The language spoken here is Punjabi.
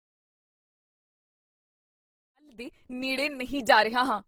ਮੈਂ ਬਾਜ਼ਾਰ ਵਿੱਚ ਉਸ ਸੜ ਰਹੇ ਫ਼ਲ ਦੇ ਨੇੜੇ ਨਹੀਂ ਜਾ ਰਿਹਾ ਹਾਂ।